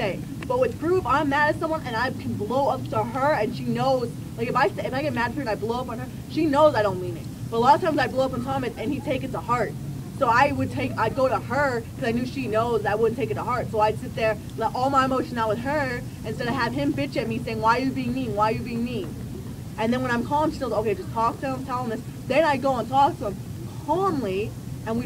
say. But with Prue, I'm mad at someone and I can blow up to her, and she knows. Like if I if I get mad at her and I blow up on her, she knows I don't mean it. But a lot of times I blow up on comments and he take it to heart. So I would take I'd go to her because I knew she knows I wouldn't take it to heart. So I'd sit there, let all my emotion out with her instead of have him bitch at me saying why are you being mean, why are you being mean. And then when I'm calm, she goes, okay, just talk to him, tell him this. Then I go and talk to him and we'd